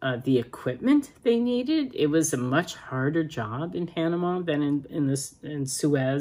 uh, the equipment they needed. It was a much harder job in Panama than in, in, this, in Suez,